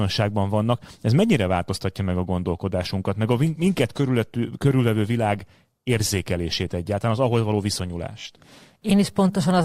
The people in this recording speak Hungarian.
biztonságban vannak. Ez mennyire változtatja meg a gondolkodásunkat, meg a minket körülvevő világ érzékelését egyáltalán, az ahhoz való viszonyulást? Én is pontosan az